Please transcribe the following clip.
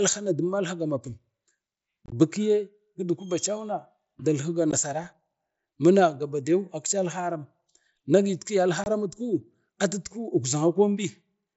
alha nek gabadeu sai gamapun bikiye dalhi ganasara mina gabadeu akcal haram nagit ku yalharam na ukzan akon bi,